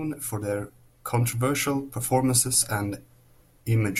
for their controversial performances and imagery.